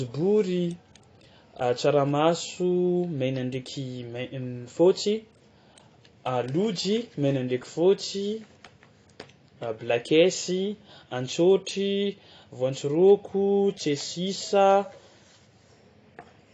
Voanjobory, a tsaramaso mena ndraiky mai- fôtsy, a lojy mena ndraiky fôtsy, a black yes, antsôtry, voantsorôko, tsiasisa,